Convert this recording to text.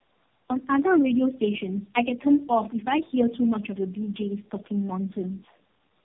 on other radio stations I get turned off if I hear too much of the deejays talking nonsense